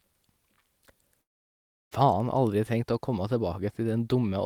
faen aldri tenkt å komma tilbake til den dumme